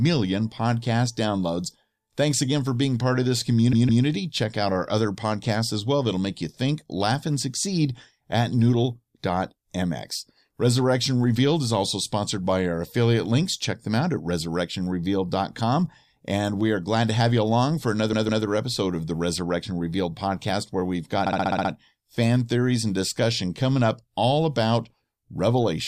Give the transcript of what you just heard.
million podcast downloads. Thanks again for being part of this community. Check out our other podcasts as well that'll make you think, laugh, and succeed at noodle.mx. Resurrection Revealed is also sponsored by our affiliate links. Check them out at resurrectionrevealed.com. And we are glad to have you along for another episode of the Resurrection Revealed podcast where we've got fan theories and discussion coming up all about Revelation,